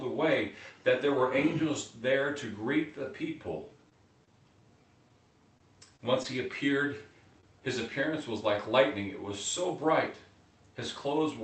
away, that there were angels there to greet the people. Once he appeared, his appearance was like lightning. It was so bright. His clothes